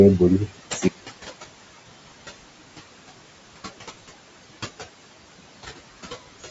nĩ mbũri cirĩte kana cikũrĩte na njĩra njega mũno na koguo cigakorwo cina nyama njega, nyama ona wacina